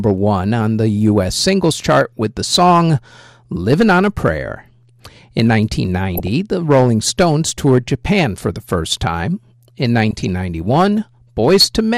one on the U.S. singles chart with the song Living on a Prayer. In 1990, the Rolling Stones toured Japan for the first time. In 1991, Boyz II